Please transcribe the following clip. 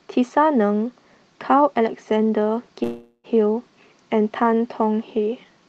Tisa Ng Carl Alexander Hill and Tan Tong Hye